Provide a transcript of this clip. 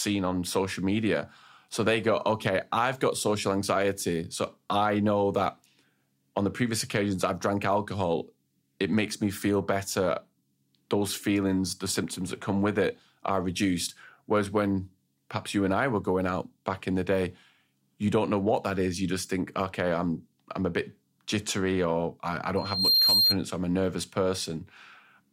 seen on social media. So they go, okay, I've got social anxiety. So I know that on the previous occasions I've drank alcohol, it makes me feel better those feelings, the symptoms that come with it are reduced. Whereas when perhaps you and I were going out back in the day, you don't know what that is. You just think, okay, I'm I'm a bit jittery or I, I don't have much confidence, I'm a nervous person.